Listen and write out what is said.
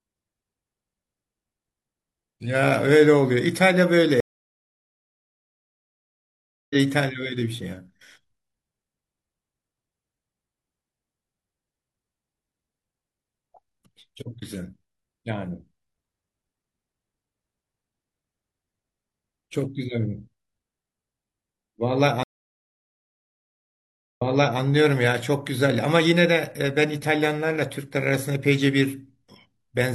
Ya öyle oluyor. İtalya böyle İtalya öyle bir şey ya. Çok güzel. Yani çok güzel. Vallahi anlıyorum ya çok güzel. Ama yine de e, ben İtalyanlarla Türkler arasında epeyce bir